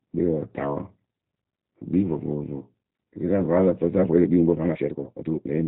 kpeewǝ tawǝ. Wǝ́ kpii vovovo rɨkɨsa vǝ́ ǝ lǝ fɨ safweye e le kpii rɨ nyuŋkpǝ we vǝ́ a la siɛrɩ ko wǝǝ oturu wɨ le yeemi